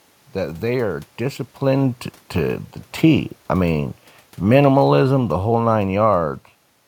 that they are disciplined to the T. I mean, minimalism, the whole nine yards,